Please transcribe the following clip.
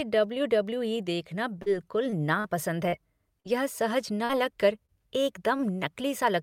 W W E देखना बिल्कुल नापसंद है। यह सहज न लग कर एकदम नकली सा